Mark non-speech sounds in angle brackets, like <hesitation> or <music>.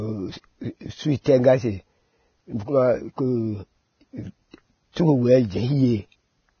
<hesitation> ushu tengashe <hesitation> utuk uwhe ujehi iye